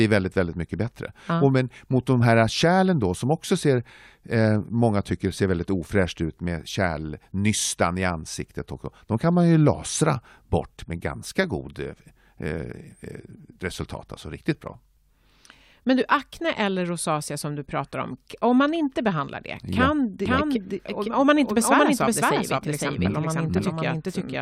bli väldigt, väldigt mycket bättre. Ja. Och men mot de här kärlen då som också ser, eh, många tycker ser väldigt ofräscht ut med kärlnystan i ansiktet. Och, de kan man ju lasra bort med ganska god eh, eh resultat, alltså riktigt bra. Men du, akne eller rosacea som du pratar om, om man inte behandlar det, kan, ja. om man inte besväras av det säger vi till exempel, mm. om man inte tycker att,